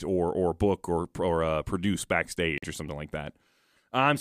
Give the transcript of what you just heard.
or or book or or uh, produce backstage or something like that i Um,